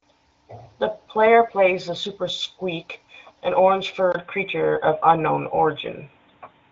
The player plays the Super Skweek, an orange-furred creature of unknown origin.